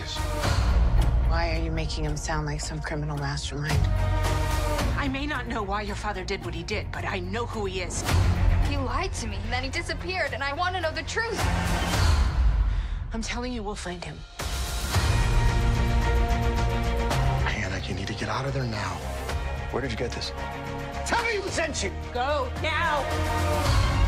is. Why are you making him sound like some criminal mastermind? I may not know why your father did what he did, but I know who he is. He lied to me, and then he disappeared, and I want to know the truth. I'm telling you, we'll find him. Hannah, you need to get out of there now. Where did you get this? Tell me who sent you! Go, now!